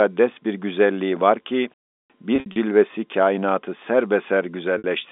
mukaddes bir güzelliği var ki, bir cilvesi kainatı serbeser güzelleştirmiş